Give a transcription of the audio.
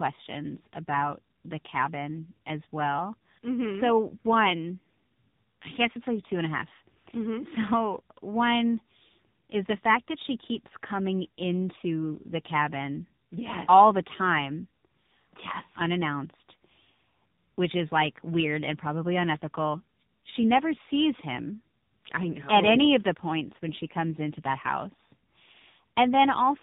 questions about the cabin as well. Mm-hmm. So, one, I guess it's like two and a half. Mm-hmm. So, one is the fact that she keeps coming into the cabin yes. all the time. Yes. Unannounced, which is like weird and probably unethical. She never sees him. I know. At any of the points when she comes into that house. And then also,